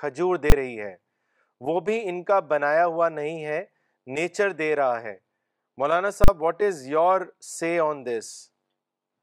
کھجور دے رہی ہے وہ بھی ان کا بنایا ہوا نہیں ہے نیچر دے رہا ہے مولانا صاحب what is your say on this